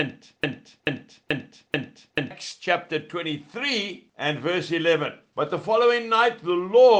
Acts chapter 23 and verse 11. But the following night the Lord